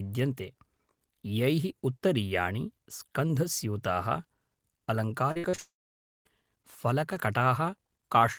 विद्यन्ते, यैः उत्तरीयाणि, स्कन्धस्यूताः, अलङ्कारिकशूलानि, फलककटाः,